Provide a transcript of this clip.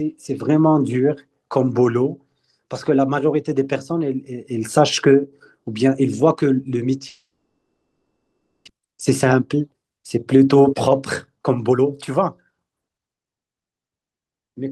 c'est c'est vraiment dur comme boulot parce que la majorité des personnes, elles, elles- elles sachent que, ou bien elles voient que le métier c'est simple, c'est plutôt propre comme boulot, tu vois. Mais